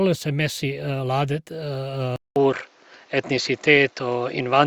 følelsesmessig ladet ord, etnisitet og innvandrer.